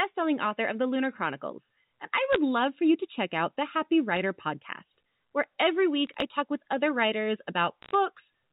best-selling author of The Lunar Chronicles, and I would love for you to check out the Happy Writer podcast, where every week I talk with other writers about books,